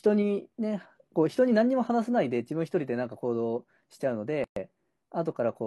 人にね、こう、人に何にも話さないで自分一人でなんか行動しちゃうので、後から